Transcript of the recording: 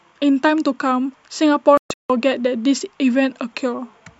in time to come Singaporeans will forget that this event occur